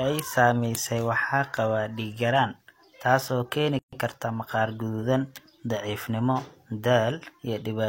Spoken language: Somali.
ay saameysay waxaa qaba dhiig-yaraan, taasoo keeni karta maqaar guduudan, daciifnimo, daal, iyo